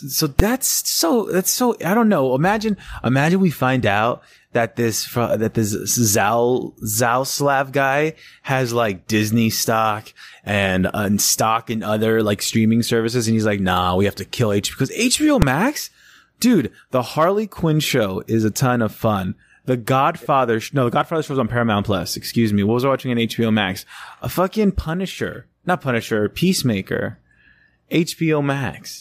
so that's so that's so I don't know. Imagine imagine we find out that this that this Zal Slav guy has like Disney stock and and stock in other like streaming services, and he's like, nah, we have to kill HBO because HBO Max, dude, the Harley Quinn show is a ton of fun. The Godfather, no, The Godfather show was on Paramount Plus. Excuse me, what was I watching on HBO Max? A fucking Punisher, not Punisher, Peacemaker. HBO Max.